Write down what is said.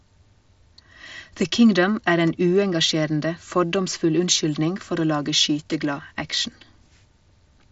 "The Kingdom" er en uengasjerende, fordomsfull unnskyldning for å lage skyteglad action.